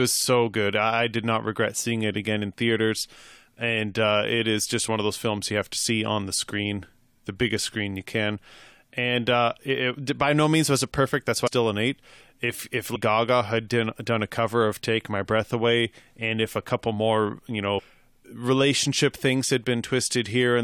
was so good. I, did not regret seeing it again in theaters, and uh, it is just one of those films you have to see on the screen, the biggest screen you can and uh, it, it, by no means was it perfect. That's why still an eight. If if Gaga had done, done a cover of "Take My Breath Away," and if a couple more, you know, relationship things had been twisted here